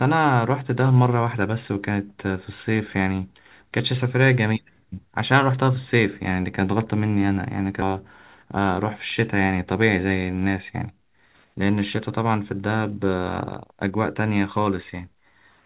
انا رحت ده مرة واحدة بس وكانت آه، في الصيف يعني كانتش سفرية جميلة عشان أنا رحتها في الصيف يعني دي كانت غلطة مني انا يعني كان آه، آه، اروح في الشتاء يعني طبيعي زي الناس يعني لان الشتاء طبعا في الدهب آه، اجواء تانية خالص يعني